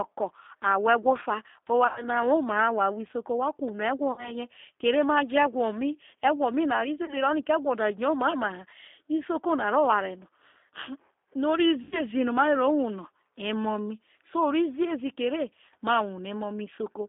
roke ahwo egwo fa, ma ku unu egwo reye kere ma je egwo mi, egwo mi na riziezi oroniko egwo mi na yo mai oma ha isoko na ro oware no oriziezi ma re wane emo mi so oriziezi kere ma wune emo mi